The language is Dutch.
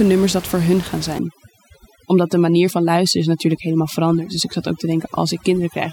nummers dat voor hun gaan zijn. Omdat de manier van luisteren is natuurlijk helemaal veranderd. Dus ik zat ook te denken, als ik kinderen krijg,